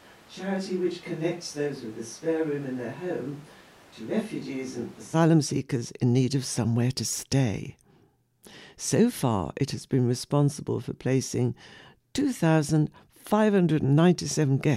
charity which connects those with a spare room in their home to refugees and asylum seekers in need of somewhere to stay. So far, it has been responsible for placing 2,597